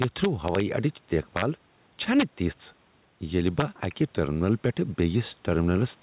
Heathrow ہوٲیی اڑٕچ دیکھ بھال چھ نہٕ تژھ۔ ییٚلہ بہٕ اکہ ٹٔرمینلہٕ پٮ۪ٹھٕ بیٚیس ٹرمینلس